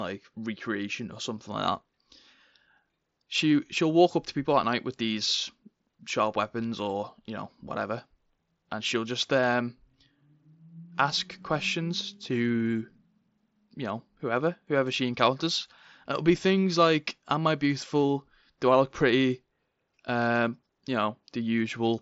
like recreation or something like that. She she'll walk up to people at night with these sharp weapons or you know whatever, and she'll just um ask questions to, you know, whoever, whoever she encounters. it'll be things like, Am I beautiful? Do I look pretty? Um, you know, the usual